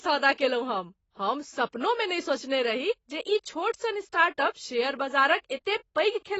सौदा कएलहुँ हम! हम सपनहुमे नहि सोचने रही जे ई छोट सन स्टार्टअप शेयर बजारक एतेक पैघ